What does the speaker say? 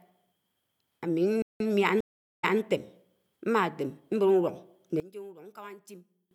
ámi mmiá ntèm, mmá tém ámi mbèn ùdùñ nè njèn ùdùñ nkámá ntim,